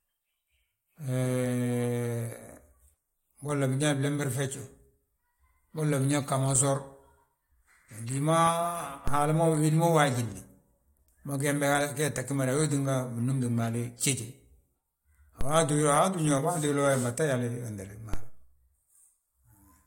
bolla binyaa bimbirifejo, bolla binyaa gamosor. Gi ma, bima haala ma wédi ma waajilni, mma gembe gee tta gi mada, weetinga, binúmti gmaali gjéje. A waati uwilo, a waatin yo, batta yali de, wentele maalu.